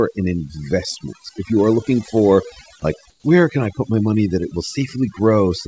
an investment, if you are looking for, like, where can I put my money that it will safely grow so